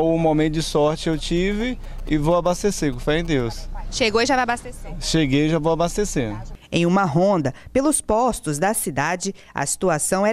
o momento de sorte eu tive e vou abastecer, com fé em Deus. Chegou e já vai abastecer? Cheguei e já vou abastecendo. Em uma ronda, pelos postos da cidade, a situação era